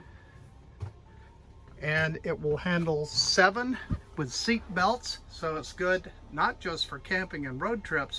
and it will handle seven with seat belts so it's good not just for camping and road trips